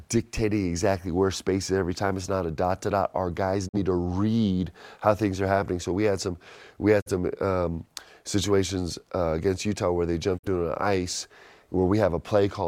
dictating exactly where space is every time. It's not a dot to dot. Our guys need to read how things are happening. So we had some we had some um, situations uh, against Utah where they jumped into an ice where we have a play call